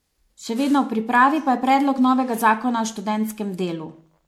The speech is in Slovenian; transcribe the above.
Še vedno v pripravi pa je predlog novega zakona o študentskem delu.